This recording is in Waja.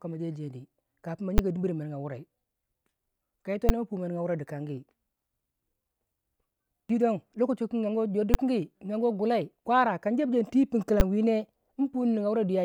kokama je jeni kafin ma jyiga dimire ma nigya wurai kayito ne ma bwui ma nigya wurai dikan gi mii don mii lokaciwukan ke aguwai jor dikin gi aguwai gullai kwara kan jebu jeni twii yi pin kilan wii ne npui nnigya wurai dwii ai